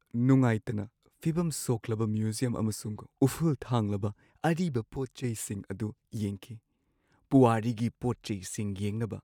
ꯅꯨꯡꯉꯥꯏꯇꯅ ꯐꯤꯕꯝ ꯁꯣꯛꯂꯕ ꯃ꯭ꯌꯨꯖꯤꯌꯝ ꯑꯃꯁꯨꯡ ꯎꯐꯨꯜ ꯊꯥꯡꯂꯕ ꯑꯔꯤꯕ ꯄꯣꯠ-ꯆꯩꯁꯤꯡ ꯑꯗꯨ ꯌꯦꯡꯈꯤ ꯫ ꯄꯨꯋꯥꯔꯤꯒꯤ ꯄꯣꯠ-ꯆꯩꯁꯤꯡ ꯌꯦꯡꯅꯕ